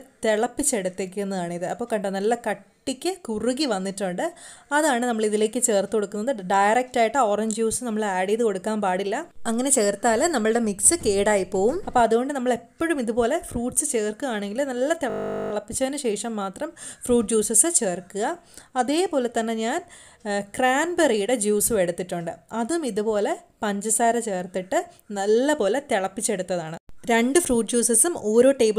തിളപ്പിച്ചെടുത്തേക്കുന്നതാണിത് അപ്പോൾ കണ്ടോ നല്ല കട്ട കട്ടിക്ക് കുറുകി വന്നിട്ടുണ്ട് അതാണ് നമ്മൾ ഇതിലേക്ക് ചേർത്ത് കൊടുക്കുന്നത് ഡയറക്റ്റ് ആയിട്ട് ഓറഞ്ച് ജ്യൂസ് നമ്മൾ ആഡ് ചെയ്ത് കൊടുക്കാൻ പാടില്ല അങ്ങനെ ചേർത്താൽ നമ്മളുടെ മിക്സ് കേടായി പോവും അപ്പോൾ അതുകൊണ്ട് നമ്മൾ എപ്പോഴും ഇതുപോലെ ഫ്രൂട്ട്സ് ചേർക്കുകയാണെങ്കിൽ നല്ല തിളപ്പിച്ചതിന് ശേഷം മാത്രം ഫ്രൂട്ട് ജ്യൂസസ് ചേർക്കുക അതേപോലെ തന്നെ ഞാൻ ക്രാൻബെറിയുടെ ജ്യൂസും എടുത്തിട്ടുണ്ട് അതും ഇതുപോലെ പഞ്ചസാര ചേർത്തിട്ട് നല്ലപോലെ തിളപ്പിച്ചെടുത്തതാണ് രണ്ട് ഫ്രൂട്ട് ജ്യൂസസും ഓരോ ടേബിൾ